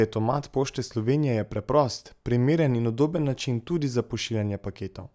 Paketomat Pošte Slovenije je preprost, primeren in udoben način tudi za pošiljanje paketov.